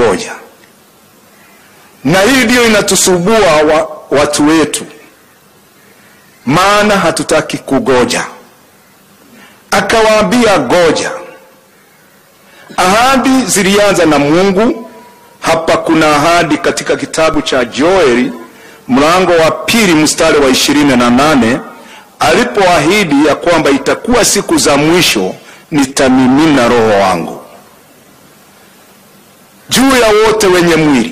kugoja, na hii ndiyo inatusubua wa, watu wetu, maana hatutaki kugoja. Akawaambia, goja. Ahadi zilianza na Mungu. Hapa kuna ahadi katika kitabu cha Joeli mlango wa pili mstari wa ishirini na nane alipoahidi ya kwamba itakuwa siku za mwisho nitamimina roho wangu juu ya wote wenye mwili.